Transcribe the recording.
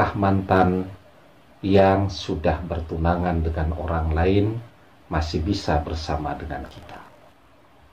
mantan yang sudah bertunangan dengan orang lain masih bisa bersama dengan kita?